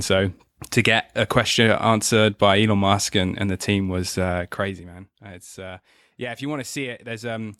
So to get a question answered by Elon Musk and, and the team was uh, crazy, man. It's uh, yeah. If you want to see it, there's um,